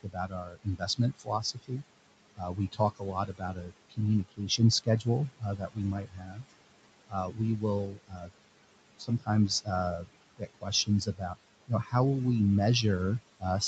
about our investment philosophy. Uh, we talk a lot about a communication schedule uh, that we might have. Uh, we will sometimes get questions about, you know, how will we measure uh,